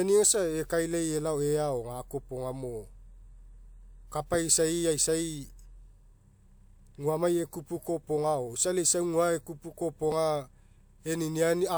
aga isa ekailai elao ea o gakopoga mo kapa isai aisai guamai ekupu kopoga onisa eisau gua ekupu kopoga eniniani